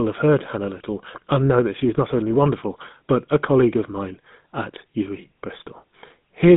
will have heard Hannah Little and know that she is not only wonderful, but a colleague of mine at UE Bristol. Here's